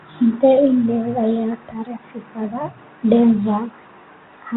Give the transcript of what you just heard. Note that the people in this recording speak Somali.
Intee in le'eg ayaa taraafikada denver